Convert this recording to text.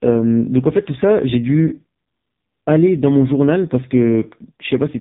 donc en fait tout ça j'ai dû aller dans mon journal parce que je sais pas si